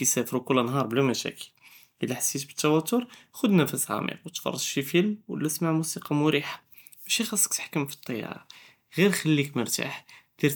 קיסאפרו כל נהאר בלא מושקל, אלא חסת בתוטור, חד נפס עמיק ו תפרג פי פילם ו לה אסמע מוזיקה מוריחה, משי חסכ תחכם פי אלטיארה, ג'יר חלי כמרتاح, דיר